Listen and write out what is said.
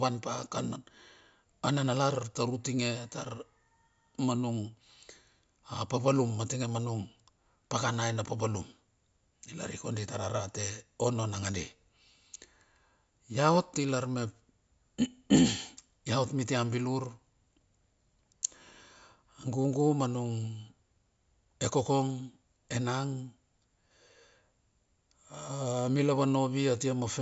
vanpa kan ananalar taur uting tar manung papalum atinge manung pakana aina papalum. I lar i kondi tar arate ono nangadi. Iaot ilar mep ia ot miti a bilur. Agugu manung e kokong enang. Mila va novi atia